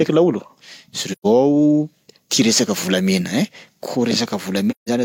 ndraiky laolo izy ao tia resaka volomena ein ko resaka volamena zany